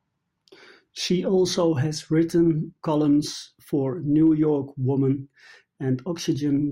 She also has written columns for "New York Woman" and "oxygen